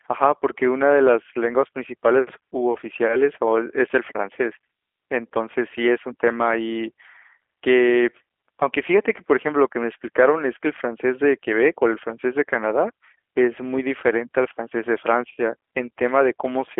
ajá, porque una de las lenguas principales u oficiales o e, es el francés. Entonces sí es un tema ahí que, aunque fíjate que, por ejemplo, lo que me explicaron es que el francés de Quebec o el francés de Canadá es muy diferente al francés de Francia en tema de cómo se